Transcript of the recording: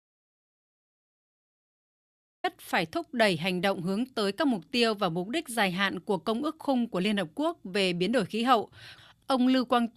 thức thiết phải thúc đẩy hành động hướng tới các mục tiêu và mục đích dài hạn của Công ước Khung của Liên Hợp Quốc về biến đổi khí hậu. Ông Lưu Quang